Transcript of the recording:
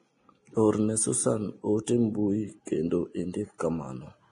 Orne susan ote mbui kendo indik kamano.